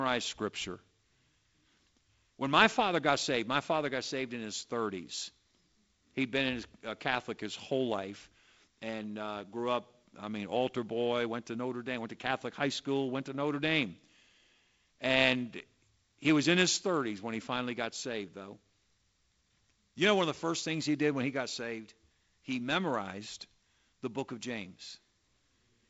Memorize scripture. When my father got saved, my father got saved in his 30s. He'd been a uh, Catholic his whole life and uh, grew up, I mean, altar boy, went to Notre Dame, went to Catholic high school, went to Notre Dame. And he was in his 30s when he finally got saved, though. You know, one of the first things he did when he got saved? He memorized the book of James.